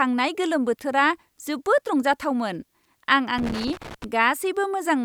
थांनाय गोलोम बोथोरा जोबोद रंजाथावमोन। आं आंनि गासैबो मोजां